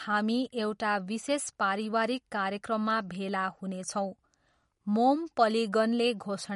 हामी एउटा विशेष परिवारिक कार्यक्रममा भेला हुनेछौँ, मोम पलिगनले घोषणा